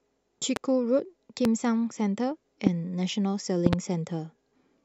Chiku Road Kim San Centre and National Sailing Centre